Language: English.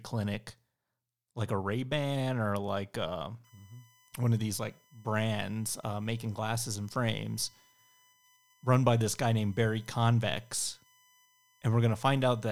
clinic like a Ray Ban or like uh, mm-hmm. one of these like brands uh, making glasses and frames run by this guy named Barry Convex. And we're going to find out that